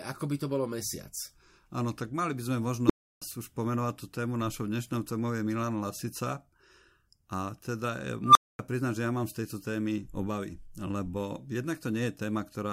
ako by to bolo mesiac? Áno, tak mali by sme možno už pomenovať tú tému, našou dnešnou témou je Milan Lasica. A teda e, sa priznať, že ja mám z tejto témy obavy, lebo jednak to nie je téma,